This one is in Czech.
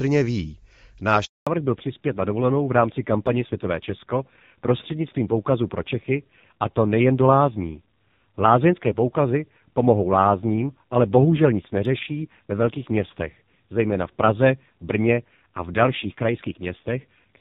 ví. Náš návrh byl přispět na dovolenou v rámci kampaně Světové Česko prostřednictvím poukazů pro Čechy a to nejen do lázní. Lázeňské poukazy pomohou lázním, ale bohužel nic neřeší ve velkých městech, zejména v Praze, Brně a v dalších krajských městech,